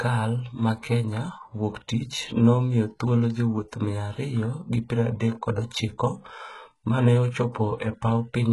ma kenya woktich nomiothuolo jowoth mia ariyo gi pra dek kod ochiko ma ne ochopo e pao piny